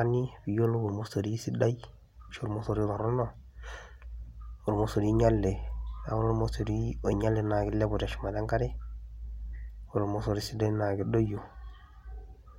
piiyiolou ormosori sidai ashu ormosori torono, ormosori oinyale. Neeku ore ormosori oinyale naake ilepu teshumata enkare, ore ormsori sidai naa kedoiyio